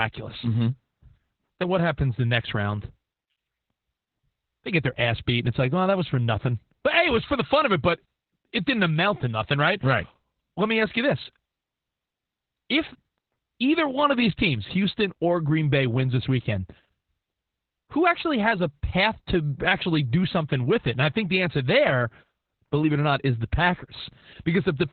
miraculous. Mm-hmm then what happens the next round? They get their ass beat, and it's like, well, that was for nothing. But hey, it was for the fun of it, but it didn't amount to nothing, right? Right. Let me ask you this. If either one of these teams, Houston or Green Bay, wins this weekend, who actually has a path to actually do something with it? And I think the answer there, believe it or not, is the Packers. Because if the